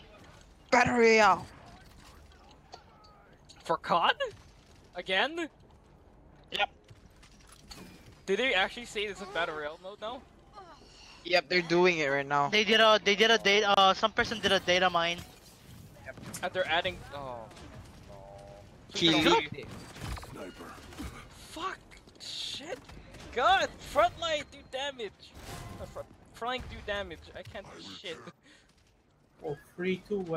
battery out. For COD? Again? Yep. Did they actually say this a battle royale mode now? Yep, they're doing it right now. They did a they did a data uh, some person did a data mine. After uh, adding, oh, Sniper. Fuck, shit. God, front light do damage. Uh, do damage. I can't do shit. Well, free oh, two